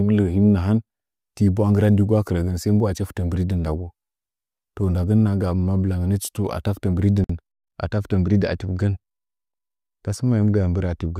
him rə him nahan, tibwa’a nggɨraddigwa akirə sai mbu achi fɨtə mbɨridɨn ndagu, to ndagən nahan gaa mabɨlanjən hɨchi tsu ala fɨtə bɨrida ativigən taɓə ayam mbɨra akɨrəgən,